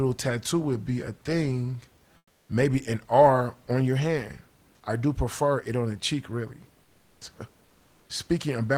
tattoo would be a thing maybe an R on your hand. I do prefer it on the cheek, really. Speaking about